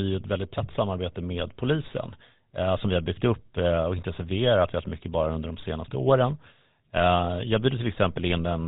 vi ett väldigt tätt samarbete med polisen eh, som vi har byggt upp eh, och intensifierat väldigt mycket bara under de senaste åren. Eh, jag bjuder till exempel in den